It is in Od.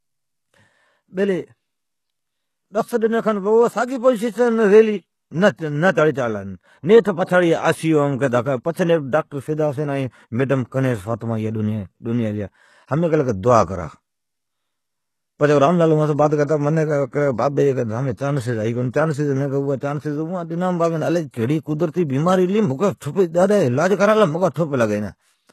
بیلی ڈس ڈنین ساگی پوزیشن نیٹھ نا چاڑی چڑلا۔ آخریم نیٹھ"ڈاکٹر فدا حسین"ائین "ڈاکٹر کنیز فاطما"آلین کہ ھمین دعا کرا۔ راملال بات کریلا پلا کہ ھمین بابی جی چانسز ھئی کونی۔ چانسز، اوان ڈنام بابین الی کا ھتی گلی، الی کیڑی بیماری ھلی اڈا اڈا علاج کرالا ٹھپ لگی ئی نا۔